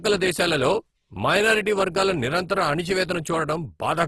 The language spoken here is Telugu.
దేశాలలో మైనారిటీ వర్గాల నిరంతర అణచివేతను చూడటం